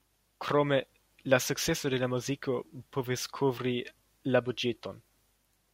Krome, la sukceso de la muziko povis kovri la buĝeton.